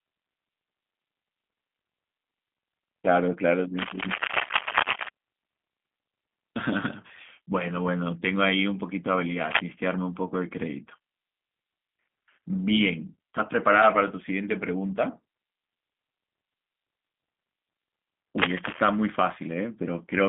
Claro, claro. bien, bien. Bueno, bueno, tengo ahí un poquito de habilidad, tienes que darme un poco de crédito. Bien, ¿estás preparada para tu siguiente pregunta? Uy, esta está muy fácil, ¿eh? Pero creo